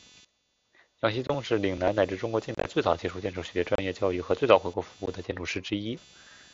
杨锡宗是岭南乃至中国近代最早接受建筑学专业教育和最早回国服务的建筑师之一。